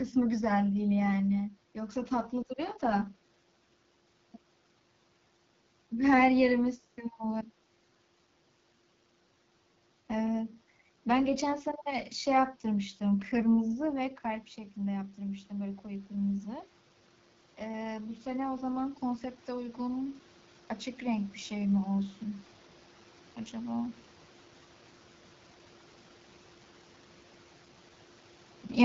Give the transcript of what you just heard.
kısmı güzel değil yani. Yoksa tatlı duruyor da her yerimiz sim olur. Evet. Ben geçen sene şey yaptırmıştım. Kırmızı ve kalp şeklinde yaptırmıştım. Böyle koyu kırmızı. Ee, bu sene o zaman konsepte uygun açık renk bir şey mi olsun acaba?